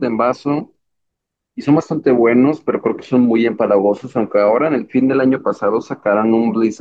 en vaso y son bastante buenos, pero creo que son muy empalagosos, aunque ahora en el fin del año pasado sacaron un Blizzard